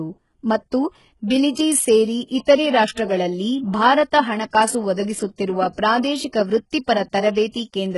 ಮತ್ತು ಬಿಲಿಜಿ ಸೇರಿ ಇತರೆ ರಾಷ್ಟ್ರಗಳಲ್ಲಿ ಭಾರತ ಹಣಕಾಸು ಒದಗಿಸುತ್ತಿರುವ ಪ್ರಾದೇಶಿಕ ವೃತ್ತಿಪರ ತರಬೇತಿ